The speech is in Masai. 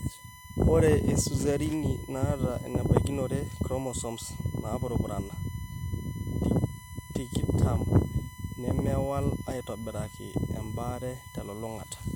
Ore iseizureni naata enebaikinore inchromosome naapurupurana tikitam nemewal aitobiraki embaare telulung'ata.